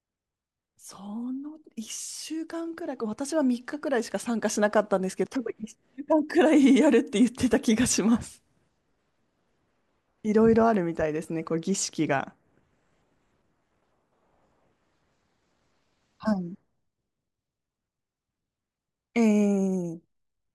その1週間くらい私は3日くらいしか参加しなかったんですけど多分1週間くらいやるって言ってた気がします。いろいろあるみたいですね、こう儀式が。はい。ええ